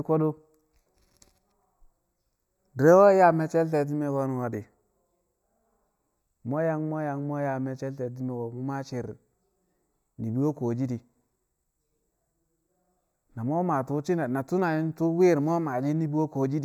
ko̱du̱ di̱re̱ we̱ yaa me̱ccel te̱ti̱me̱ ko̱ di̱ mu̱ we̱ yang mu̱ we̱ yang mu̱ we̱ yaa me̱ccel te̱ti̱me̱ ko̱ mu̱ maa shi̱i̱r ni̱bi̱ we̱ kuwoshi di̱ na mu̱ we̱ maa shi̱na shi̱ne̱ she̱ tu̱u̱ bwi̱i̱r mu̱ we̱ maashi̱ ni̱bi̱ we̱ kuwoshi